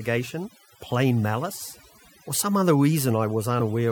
investigation? Plain malice? Or some other reason I was unaware